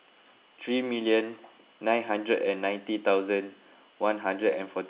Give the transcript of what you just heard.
three million nine hundred and ninety thousand one hundred and forty